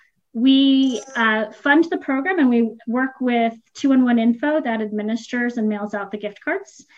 we uh, fund the program and we work with Two One Info that administers and mails out the gift cards.